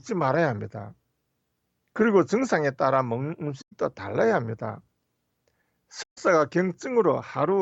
말아야 합니다. 그리고 증상에 따라 먹는 음식도 달라야 합니다. 설사가 경증으로 하루